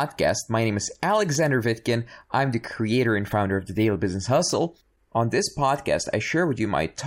podcast. My name is Alexander Vitkin. I'm the creator and founder of the Daily Business Hustle. On this podcast, I share with you my